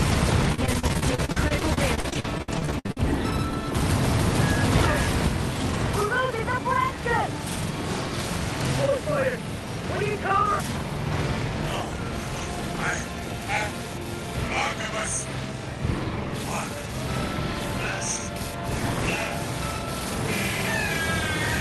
fighter! We need cover! I am Longibus! One last plan!